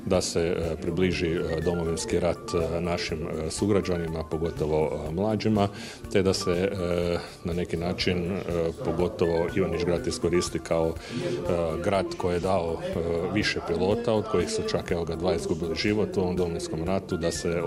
da se približi domovinski rat našim sugrađanima, pogotovo mlađima, te da se na neki način pogotovo Ivanić grad iskoristi kao grad koji je dao više pilota, od kojih su čak evo ga dva izgubili život u ovom domovinskom ratu, da se